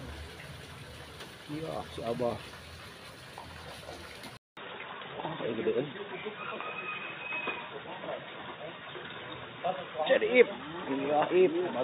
Iya, si abah. Oh, ah, kayak gede kan. Jadi ip, iya ip,